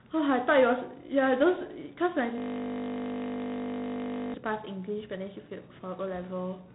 I thought it was ya those cause my sister to pass English but then she failed for O-levels